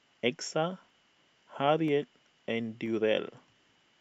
Exa Harriette and Durrell